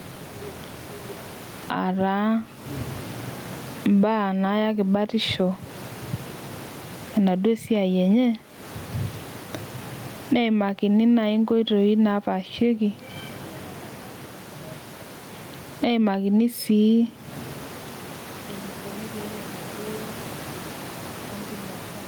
aa taa imba naayaki batisho, enaduo siai enye, neimakini naaji inkoitoi naapashieki, neimakini sii enaeikoni peelo enaduo kampuni ashu enaduo